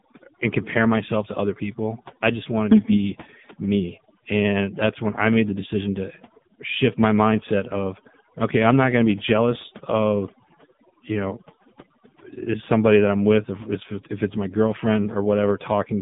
and compare myself to other people. I just wanted mm-hmm. to be me, and that's when I made the decision to shift my mindset of, okay, I'm not gonna be jealous of, you know, is somebody that I'm with, if, if it's my girlfriend or whatever, talking